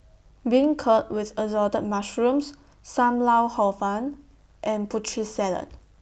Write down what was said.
Beancurd with Assorted Mushrooms SAM Lau Hor Fun and Putri Salad